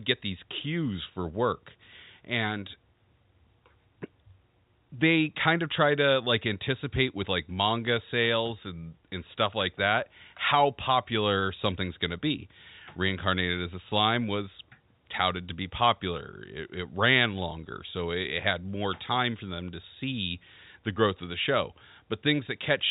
get these queues for work, and they kind of try to like anticipate with like manga sales and and stuff like that how popular something's going to be. Reincarnated as a Slime was touted to be popular. It, it ran longer, so it, it, had more time for them to see the growth of the show. But things that catch